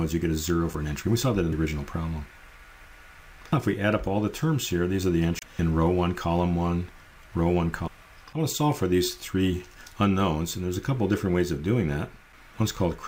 nodes, you get a zero for an entry. We saw that in the original problem. Now, if we add up all the terms here, these are the entries in row one, column one, row one, column I want to solve for these three unknowns, and there's a couple different ways of doing that. One's called